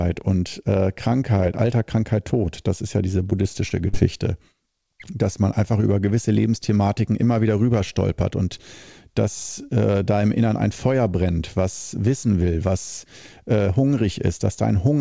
und äh, Krankheit, Alter, Krankheit, Tod, das ist ja diese buddhistische Geschichte, dass man einfach über gewisse Lebensthematiken immer wieder rüber stolpert und dass äh, da im Innern ein Feuer brennt, was wissen will, was äh, hungrig ist, dass da ein Hunger